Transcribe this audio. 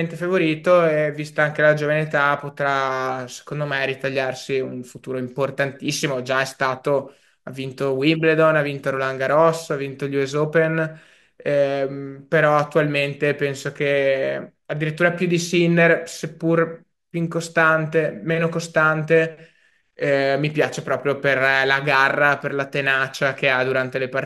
favorito e vista anche la giovane età potrà, secondo me, ritagliarsi un futuro importantissimo. Già è stato, ha vinto Wimbledon, ha vinto Roland Garros, ha vinto gli US Open, ehm, però attualmente penso che addirittura più di Sinner, seppur più incostante, meno costante, eh, mi piace proprio per la garra, per la tenacia che ha durante le